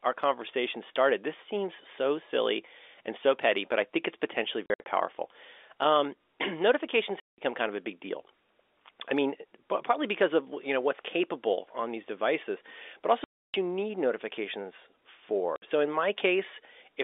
our conversation started. This seems so silly and so petty, but I think it's potentially very powerful. Um, notifications become kind of a big deal. I mean, partly because of you know what's capable on these devices, but also you need notifications for. So in my case, if